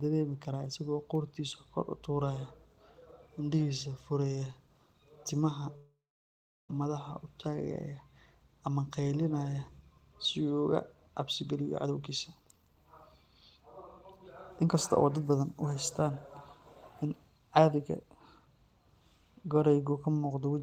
dareemi karaa isagoo qoortiisa kor u taagaya, indhihiisa fureya, timaha madaxa u taagaya ama qeylinaya si uu uga cabsigeliyo cadawgiisa. Inkasta oo dad badan u haystaan in cadhiga goraygu ka muuqdo